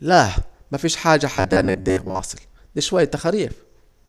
لاه مفيش حاجة حدانا اكده واصل، دي شوية تخاريف